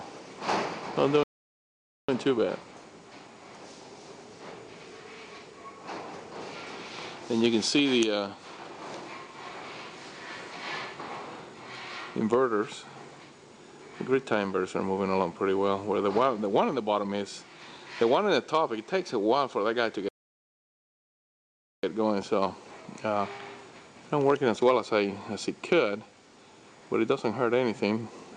Not doing too bad. And you can see the uh, inverters, the grid tie inverters are moving along pretty well. Where the one, the one on the bottom is, the one on the top, it takes a while for that guy to get going. So uh, i working as well as I as it could but it doesn't hurt anything